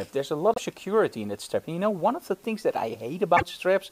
There's a lot security in that strap. And you know, one of the things that I hate about straps